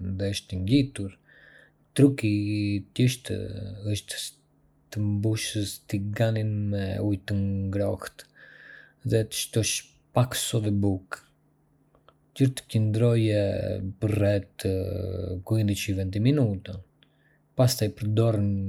dhe është ngjitur, një truk i thjeshtë është të mbushësh tiganin me ujë të ngrehtë dhe të shtosh pak sodë buke. Lëre të qëndrojë për rreth quindici-venti minuta, pastaj përdor